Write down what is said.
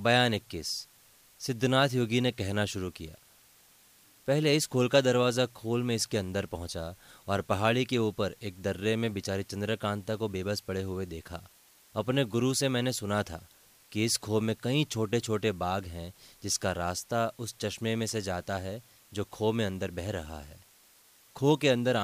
बयान इक्कीस सिद्धनाथ योगी ने कहना शुरू किया पहले इस खोल का दरवाज़ा खोल में इसके अंदर पहुंचा और पहाड़ी के ऊपर एक दर्रे में बिचारी चंद्रकांता को बेबस पड़े हुए देखा अपने गुरु से मैंने सुना था कि इस खो में कई छोटे छोटे बाग हैं जिसका रास्ता उस चश्मे में से जाता है जो खो में अंदर बह रहा है खो के अंदर